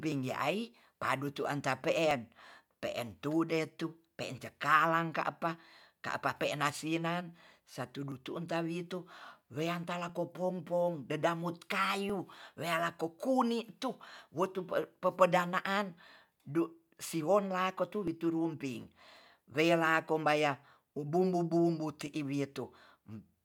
ye ai padu tuan tape'en pe'en tude tu pe'en cakalang ka apa ka apa pe'en nasinan satu dutu tawitu rean taloko pompong dedamut kayu wela ko kuni tu wotu pe pendanan du si won lakotu witurumping welako baya ubumbu bumbu ti'i witu